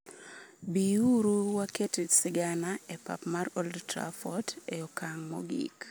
Bii uru waket sigana e pap mar Old Trafford e okang' mogik.